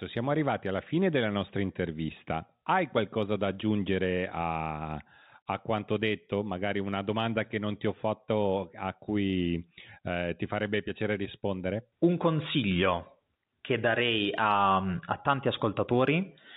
siamo arrivati alla fine della nostra intervista. Hai qualcosa da aggiungere a, a quanto detto? Magari una domanda che non ti ho fatto, a cui eh, ti farebbe piacere rispondere? Un consiglio che darei a, a tanti ascoltatori